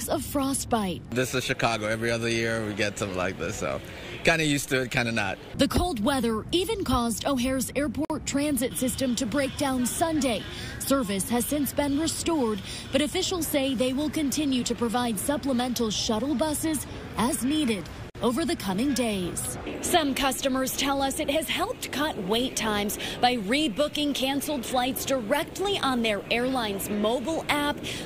of frostbite. This is Chicago. Every other year we get something like this, so kind of used to it, kind of not. The cold weather even caused O'Hare's airport transit system to break down Sunday. Service has since been restored, but officials say they will continue to provide supplemental shuttle buses as needed over the coming days. Some customers tell us it has helped cut wait times by rebooking canceled flights directly on their airline's mobile app.